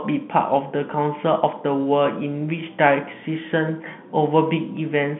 be part of the council of the world in which decisions over big events